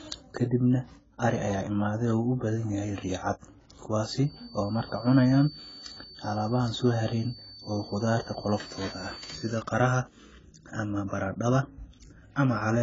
,kadibna ari ayaa imaaday oo ugu badan yahay riya cad ,kuwaasi oo marka cunayaan alaabahan soo hareen oo qudaarta qoloftooda ah sida qaraha ama baradhada ama caleenta